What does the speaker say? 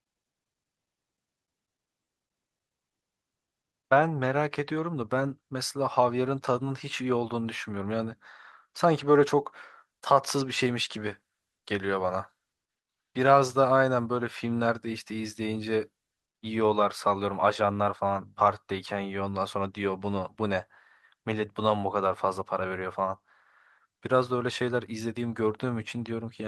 Ben merak ediyorum da ben mesela havyarın tadının hiç iyi olduğunu düşünmüyorum. Yani sanki böyle çok tatsız bir şeymiş gibi geliyor bana. Biraz da aynen böyle filmlerde işte izleyince yiyorlar sallıyorum ajanlar falan partideyken yiyor ondan sonra diyor bunu bu ne? Millet buna mı bu kadar fazla para veriyor falan. Biraz da öyle şeyler izlediğim gördüğüm için diyorum ki